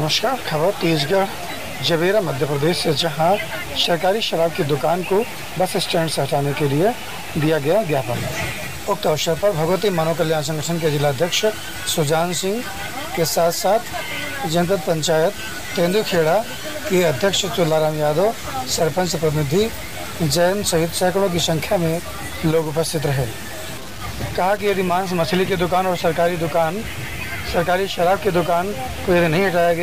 नमस्कार खबर तेजगढ़ जवेरा मध्य प्रदेश से जहां सरकारी शराब की दुकान को बस स्टैंड से हटाने के लिए दिया गया ज्ञापन उक्त अवसर पर भगवती मानव कल्याण संगठन के जिलाध्यक्ष सुजान सिंह के साथ साथ जनपद पंचायत तेंदुखेड़ा के अध्यक्ष चुल्लाराम यादव सरपंच प्रतिनिधि जैन सहित सैकड़ों की संख्या में लोग उपस्थित रहे कहा कि यदि मांस मछली की दुकान और सरकारी दुकान सरकारी शराब की दुकान को यदि नहीं हटाया